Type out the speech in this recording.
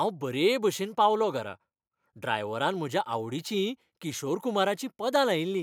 बरे भशेन पावलो घरा. ड्रायव्हरान म्हज्या आवडीचीं किशोर कुमाराचीं पदां लायिल्ली.